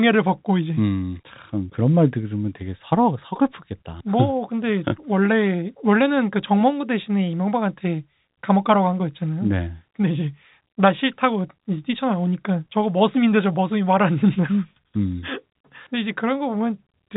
멍해를 벗고 이제. 음, 참 그런 말 들으면 되게 서러 서글프겠다. 뭐 근데 원래 원래는 그 정몽구 대신에 이명박한테 감옥 가라고 한 거였잖아요. 네. 근데 이제 나 싫다고 이제 뛰쳐나오니까 저거 머슴인데 저 머슴이 말 안 듣는. 음. 근데 이제 그런 거 보면